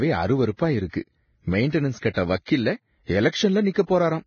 அருவருப்பா இருக்கு. மெயின்டனன்ஸ் கட்ட வக்கில்ல, எலக்ஷன்ல நிக்க போறாராம்.